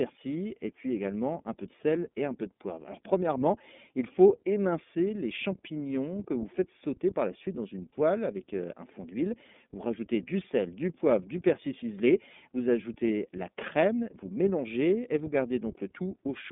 persil et puis également un peu de sel et un peu de poivre. Alors premièrement, il faut émincer les champignons que vous faites sauter par la suite dans une poêle avec euh, un fond d'huile. Vous rajoutez du sel, du poivre, du persil ciselé, vous ajoutez la crème, vous mélangez et vous gardez donc le tout au chaud.